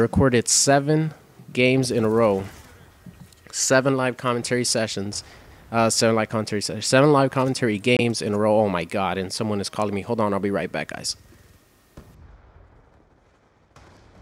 recorded seven games in a row, seven live commentary sessions, uh, seven live commentary sessions, seven live commentary games in a row. Oh my god! And someone is calling me. Hold on, I'll be right back, guys.